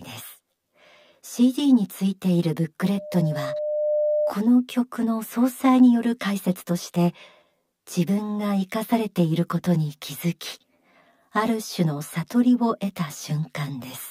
です CD についているブックレットにはこの曲の総裁による解説として自分が生かされていることに気づきある種の悟りを得た瞬間です